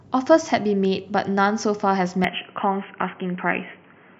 offers have been made but none so far has matched Kong's asking price